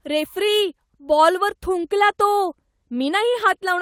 Referee, बॉलवर थुंकला तो. मी नाही हात लावणार